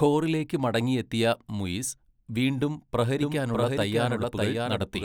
ഘോറിലേക്ക് മടങ്ങിയെത്തിയ മുയിസ് വീണ്ടും പ്രഹരിക്കാനുള്ള തയ്യാറെടുപ്പുകൾ നടത്തി.